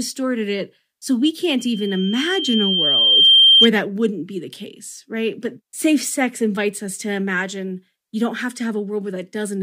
distorted it so we can't even imagine a world where that wouldn't be the case, right? But safe sex invites us to imagine you don't have to have a world where that doesn't